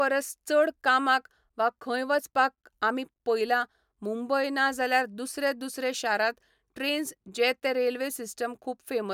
परस चड कामाक वा खंय वचपाक आमी पयला मुंबय ना जाल्यार दुसरे दुसरे शारांत ट्रेन्स जे ते रेल्वे सिस्टम खूब फेमस